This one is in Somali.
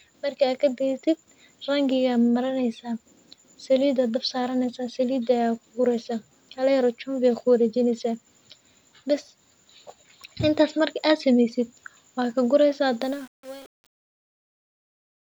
marka kadirtid rangiga aa marineysaah salida aa dab saraneysaah aa kugureysaah. Hala yar oo chumbi aa kudareysaah , intas marki ad sameysid wad kagureysaah hadana wel aa so engejisanyesaah